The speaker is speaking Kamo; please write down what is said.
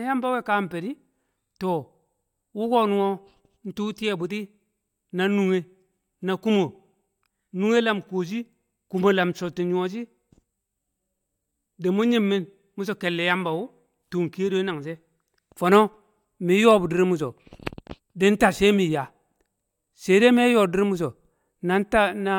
yamba nwe̱ ka nfe̱di̱ to, wu̱ko̱ ntu̱ ti̱ye̱ bu̱ti̱ na nu̱ngke̱ na ku̱mo̱, nu̱ngke̱ lam ku̱wo̱ shi, ku̱mo̱ lam sho̱to̱ nyo̱shi̱ di̱ mu̱ nyi̱mmi̱n mu̱ sho̱̱ ke̱lle̱ yamba wu̱ tu̱u̱ nki̱ye̱ de̱ nang shi̱ fono̱ mi̱n yo̱ bu̱ di̱r mi̱so̱ di̱n ta sai mi̱n ya sai dai me̱ yo̱ bu̱di̱r mi̱so̱ nan ta